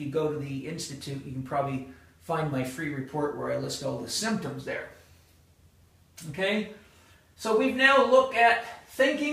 you go to the institute, you can probably find my free report where I list all the symptoms there. Okay? So we've now looked at thinking,